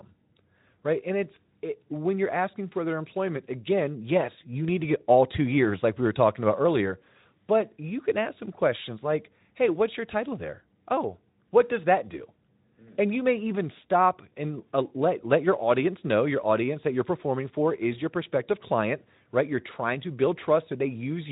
right? And it's it, when you're asking for their employment, again, yes, you need to get all two years, like we were talking about earlier, but you can ask some questions like, hey, what's your title there? Oh, what does that do? And you may even stop and uh, let, let your audience know your audience that you're performing for is your prospective client, right? You're trying to build trust so they use